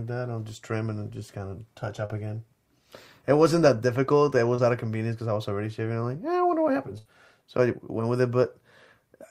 like that. I'll just trim and just kind of touch up again. It wasn't that difficult. It was out of convenience because I was already shaving. I'm like, yeah, I wonder what happens. So I went with it, but